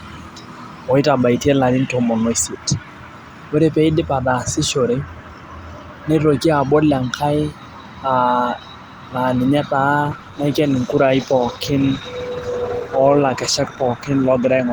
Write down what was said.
oitabaotie ilarin tomon oisiet. ore pee idipi ataasishore, nitoki abol enkae, naa ninye taa naiken inkurai pookin oolakeshak pookin oogira aingoru